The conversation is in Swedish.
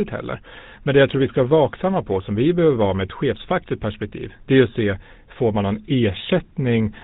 heller. Men det jag tror vi ska vara vaksamma på, som vi behöver vara med ett chefsfackligt perspektiv, det är att se, får man någon ersättning